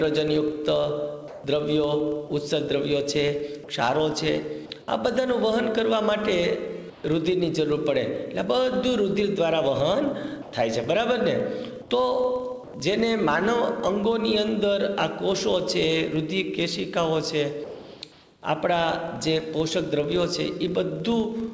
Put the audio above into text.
નાઇટ્રોજનયુક્ત દ્રવ્યો ઉત્સર્ગ દ્રવ્યો છે ક્ષારો છે આ બધાનું વહન કરવા માટે રુધિરની જરૂર પડે એટલે બધું રુધિર દ્વારા વહન થાય છે બરાબર ને તો જેને માનવ અંગોની અંદર આ કોષો છે રુધિર કેશિકાઓ છે આપણા જે પોષક દ્રવ્યો છે એ બધું